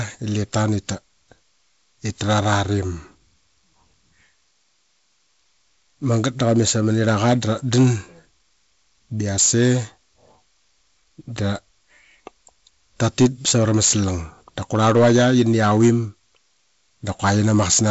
i lip tan ip tarat arim. Mangat da qa mis ama nirlaqa da rat dan ba yase da ratit ba savrama slang. Da karla rluayi yana yavim dapkua yinama qasna